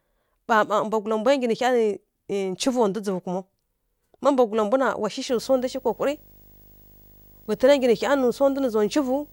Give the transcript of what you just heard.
kha mma mbwagula mbwa nyi civa mbwǝ jivu kumaw ma mbwagula mbwa na wa shǝsha swa nda shǝ kwa wuri ghǝtǝn nyi swa nda nǝ za chǝvu